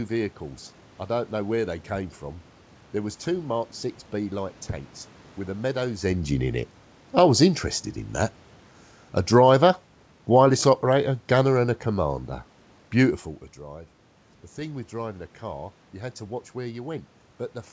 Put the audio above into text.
vehicles. I don't know where they came from. There was two Mark 6B light tanks with a Meadows engine in it. I was interested in that. A driver, wireless operator, gunner and a commander. Beautiful to drive. The thing with driving a car, you had to watch where you went. But the